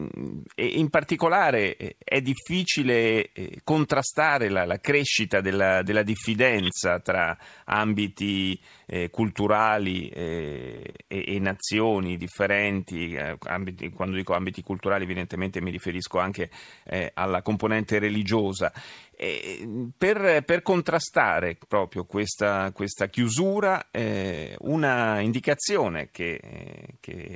e, in particolare eh, è difficile eh, contrastare la, la crescita della, della, diffidenza tra ambiti eh, culturali eh, e, e, nazioni differenti, eh, ambiti, quando dico ambiti culturali evidentemente mi riferisco anche eh, alla componente religiosa eh, per, per, contrastare proprio questa, questa chiusura, eh, una indicazione che, eh, che,